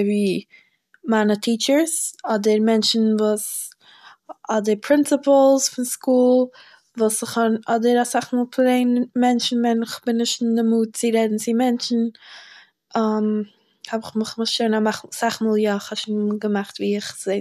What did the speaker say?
אזויווי מיינע טיטשערס אדער מענטשן וואס, אדער פרינציפלס פון סקול וואס איך הא- אדער אסאך מאל פלעין מענטשן ווען איך בין נישט אין די מוד צו רעדן צו מענטשן, האב איך מיך שוין געמאכט, אסאך מאל יא, כ'האב שוין געמאכט ווי איך זעה